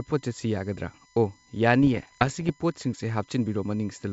Airport ꯆꯠꯁꯤ ꯌꯥꯒꯗ꯭ꯔꯥ꯫ ꯑꯣ ꯌꯥꯅꯤꯌꯦ ꯑꯁꯤꯒꯤ ꯄꯣꯠꯁꯤꯡꯁꯦ ꯍꯥꯞꯆꯤꯟꯕꯤꯔꯣ ꯃꯅꯤꯡꯁꯤꯗ